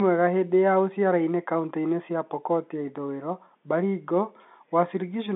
mwega hĩndĩ ya ũciarainĩ kauntĩ-inĩ cia Pokot ya ithuĩro, Baringo, Uasin Gishu,